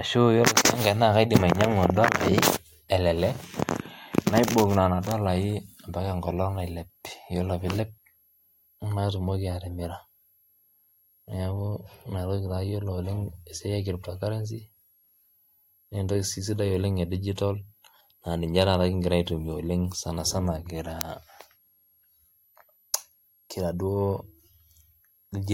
kaidim ainyiang'u dolai elelek naiboki Nena dolai mbaka enkolog nailep ore pee elep natumoki atimira neeku enatoki ayiolou oleng Tena siai naa esiai sidai oleng we digital naa ninye taata kigira aitumia sanisana kira il Genz